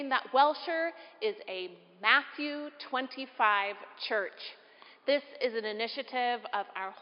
that Wellshire is a Matthew 25 church. This is an initiative of our